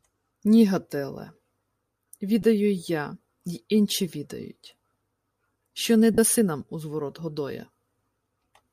— Ні, Гатиле. Відаю й я, й инчі відають, що не даси нам узворот Годоя.